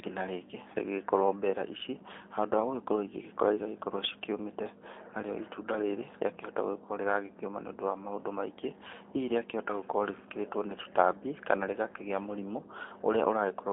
na rĩngĩ rĩgĩgĩkorwo mbera ici handũ ha gũgĩkorwo cigĩkũra, cigagĩkorwo ci kĩũmĩte. Narĩo itunda rĩrĩ, rĩakĩhota gũkorwo rĩrakĩũma nĩ ũndũ wa maũndũ maingĩ. Hihi rĩakĩhota gũkorwo rĩgĩkĩrĩtwo nĩ tũtambi, kana rĩgakĩgia mũrimũ ũrĩa ũragĩkorwo